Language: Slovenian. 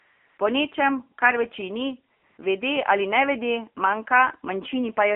Po nečem, kar večini, vede ali nevede, manjka, manjšini pa